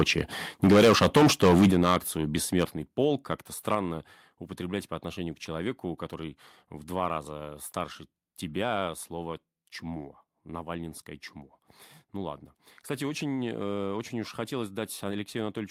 прочее. Не говоря уж о том, что, выйдя на акцию «Бессмертный полк», как-то странно употреблять по отношению к человеку, который в два раза старше тебя слово чмо. Навальнинское чмо. Ну ладно. Кстати, очень, э, очень уж хотелось дать Алексею Анатольевичу